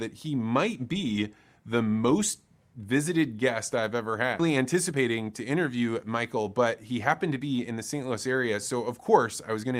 that he might be the most visited guest I've ever had. really anticipating to interview Michael, but he happened to be in the St. Louis area, so of course I was going to